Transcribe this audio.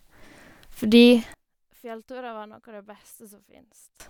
Fordi fjellturer var noe av det beste som finnes.